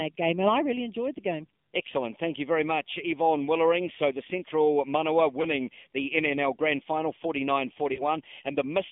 that game, and I really enjoyed the game. Excellent. Thank you very much, Yvonne Willering. So the Central Manawa winning the NNL Grand Final 49 41, and the